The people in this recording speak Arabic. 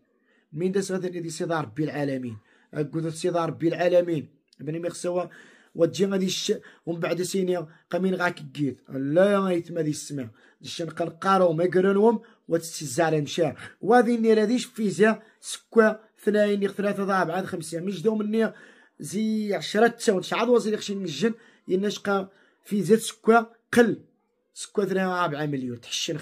مين دا سغادي ندي سيدة ربي العالمين أقول سيدة ربي العالمين بني ميخسوا وتجي غادي الش ومن بعد سيني قامين غا كيكيت لا غايت ما دي السمع الشنقة نقارو ما قرنوم وتستزار مشا وهذه ني راديش فيزا سكوا ثنين ثلاثة ضابعة خمسة دوم مني زي عشرة تساون شعاد وزير خشين نجن ينشقى فيزياء سكوا قل سكوا ثنين رابعة مليون تحشن